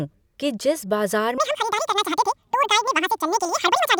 हूँ कि जिस बाजार में हम खरीदारी करना चाहते थे, टूर गाइड ने वहाँ से चलने के लिए हड़बड़ी मचा दी।